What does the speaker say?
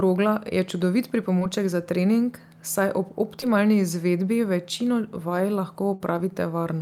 krogla je čudovit pripomoček za trening, saj ob optimalni izvedbi večino vaj lahko opravite varno.